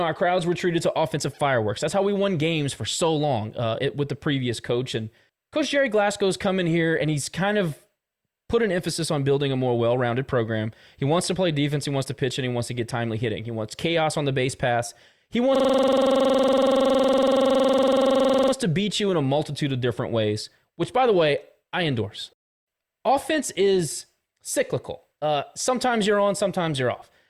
our crowds were treated to offensive fireworks. That's how we won games for so long uh, it, with the previous coach. And Coach Gerry Glasgow's come in here and he's kind of put an emphasis on building a more well rounded program. He wants to play defense, he wants to pitch, and he wants to get timely hitting. He wants chaos on the base pass. He wants to beat you in a multitude of different ways, which, by the way, I endorse. Offense is cyclical. Uh, sometimes you're on, sometimes you're off.